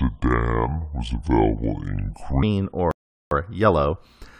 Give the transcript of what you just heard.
Sedan was available in green or yellow,